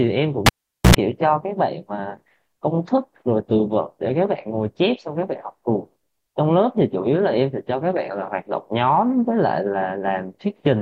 thì em cũng kiểu cho các bạn mà công thức rồi từ vựng để các bạn ngồi chép xong các bạn học cùng trong lớp thì chủ yếu là em sẽ cho các bạn là hoạt động nhóm với lại là làm thuyết trình